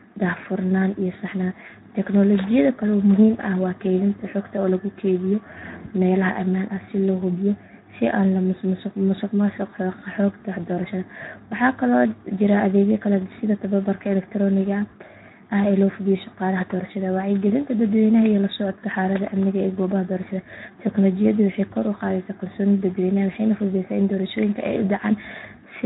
daahfurnaan iyo saxnaan. Teknoolojiyada kale oo muhiim ah waa kaydinta xogta oo lagu keydiyo meelaha ammaan ah si loo hubiyo in aan la musuqmaasuqin xogta doorashada. Waxaa kaloo jira adeegyo kale sida tababarka elektarooniga ah ee loo fidiyo shaqaalaha doorashada, wacyigelinta dadweynaha iyo la socodka xaaladda amniga ee goobaha doorashada. Teknoolojiyadani waxay kor u qaadday kalsoonida dadweynaha waxayna fududeysay in doorashooyinka ay u dhacaan si